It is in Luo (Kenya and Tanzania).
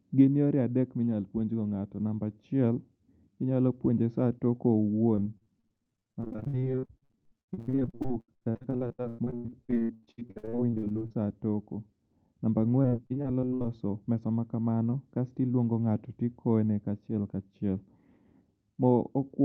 Gin yore adek mi nyalo puonj go ngato number achiel i nyalo puonje saa toko owuon number ariyo imiye book kata kalatas ma ondiki piny chike ma onego lu sach toko number agwen inyalo loso mesa ma kamano kasto iluongo ngato to i kone achiel ka achiel mo